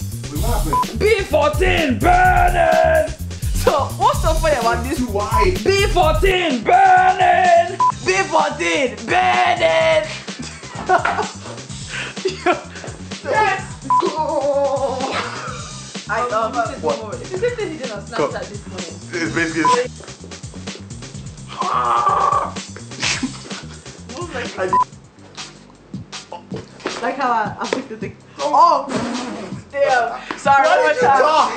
B14, burn it. So what's so funny about this? Why? B14, burn it. B14, burn it. yes. Oh. I love What? on Snapchat this morning. It's basically. I like how I, I picked the thing. Oh! oh. Damn. Sorry, What one time.